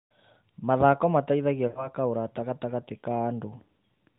Mathako mateithagia gwaka ũrata gatagatĩ ka andũ.